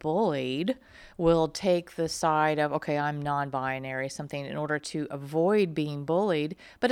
bullied will take the side of, okay, I'm non binary, something in order to avoid being bullied, but